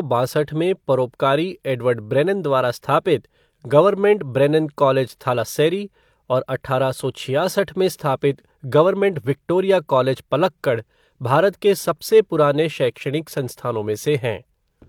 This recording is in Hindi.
बासठ में परोपकारी एडवर्ड ब्रेनन द्वारा स्थापित गवर्नमेंट ब्रेनन कॉलेज, थालास्सेरी और अठारह सौ छियासठ में स्थापित government Victoria college, Palakkad, Bharat के सबसे पुराने शैक्षणिक संस्थानों में से हैं।